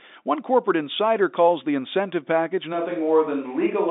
One corporate insider calls the incentive package nothing more than legalized